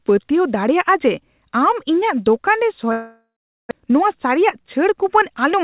ᱯᱟᱹᱛᱭᱟᱹᱣ ᱫᱟᱲᱮᱭᱟᱜᱼᱟ ᱡᱮ ᱟᱢ ᱤᱧᱟᱹᱜ ᱫᱳᱠᱟᱱ ᱨᱮ ᱥᱚᱭᱫᱟ ᱱᱚᱶᱟ ᱥᱟᱹᱨᱤᱭᱟᱜ ᱪᱷᱟᱹᱲ ᱠᱩᱯᱚᱱ ᱟᱞᱚᱢ